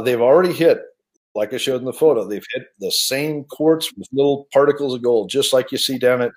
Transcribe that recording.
they've already hit, like I showed in the photo, they've hit the same quartz with little particles of gold, just like you see down at,